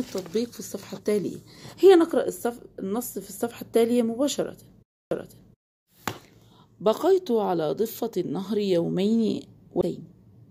التطبيق في الصفحة التالية هي نقرأ الصف... النص في الصفحة التالية مباشرة بقيت على ضفة النهر يومين وليلتين